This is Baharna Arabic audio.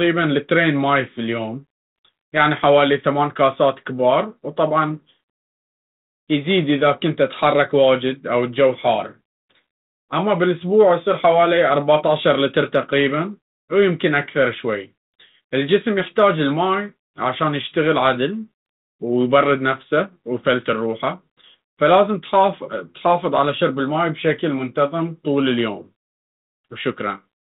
لترين ماي في اليوم، يعني حوالي ٨ كاسات كبار. وطبعًا يزيد إذا كنت أتحرك وايد أو الجو حار. أما بالأسبوع، يصير حوالي ١٤ لتر تقريبًا، ويمكن أكثر شوي. الجسم يحتاج الماي عشان يشتغل عدل، فلازم نحافظ نشرب بشكل منتظم طول اليوم.